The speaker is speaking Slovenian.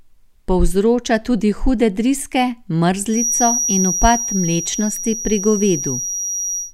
Povzroča tudi hude driske, mrzlico in upad mlečnosti pri govedu.